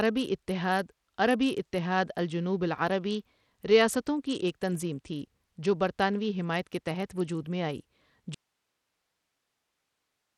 عربی اتحاد عربی اتحاد الجنوب العربي ریاستوں کی ایک تنظیم تھی جو برطانوی حمایت کے تحت وجود میں آِئی